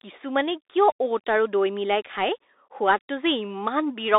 কিছুমানে কিয় অ'ট আৰু দৈ মিলাই খায়? সোৱাদটো যে ইমান